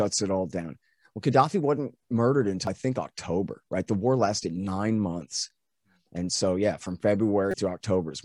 shuts it all down. Well, Gaddafi wasn't murdered until I think October, right? The war lasted nine months. And so, yeah, from February through October is